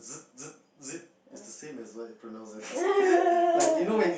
z~ z~ zip is the same as like you pronounce it like you know when you